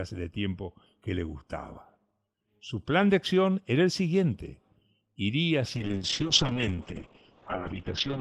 clase de tiempo que le gustaba. Su plan de acción era el siguiente. Iría silenciosamente a la habitación